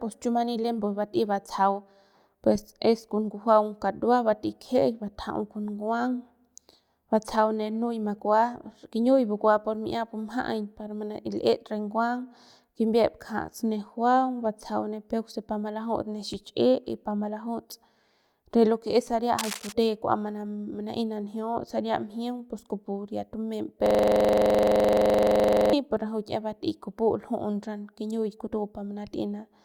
pus chu mani lembu bat'ey batsajau pues es con ngujuaung kadua bat'ey kjeik batjau con nguang batsajau ne nuy makua kiñiuy bakua por mi'ia bumjay par manai'ets re nguang kimbiep kjats ne juaung batsajau ne peuk se pa malajuts ne xichi'i y pa malajuts lo que es saria jay kute mana'ey nanjiuts saria mjiung pus kupu ya tumem peuk pus rajuik es bat'ey kupu luju'u ranju kiñiuy kutu par manat'ey na.